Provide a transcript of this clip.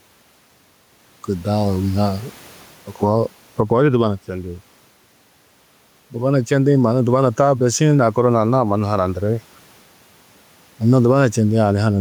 kida-ã ôguza-ã to koo, to koo di dubana čendi. Dubana čendi mannu dubana taa bes šiĩ nakuru ni anna-ã mannu harandiri. Anna dubana čendiã ni